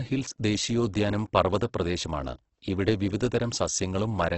hills ദേശീയോദ്യാനം പർവതപ്രദേശമാണ്, ഇവിടെ വിവിധതരം സസ്യങ്ങളും